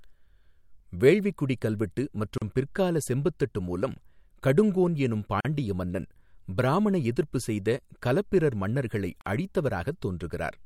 வேள்விக்குடி கல்வெட்டு மற்றும் பிற்கால செம்புத் தட்டு மூலம், கடுங்கோன் எனும் பாண்டிய மன்னன் பிராமண எதிர்ப்பு செய்த கலப்பிரர் மன்னர்களை அழித்தவராக தோன்றுகிறார்.